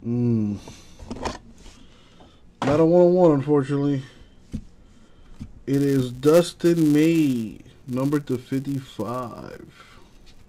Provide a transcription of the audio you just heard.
not a one-on-one, unfortunately. It is Dustin May, number to 55.